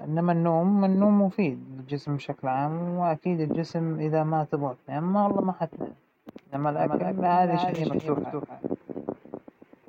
على الأكل خلاص ما أبيها.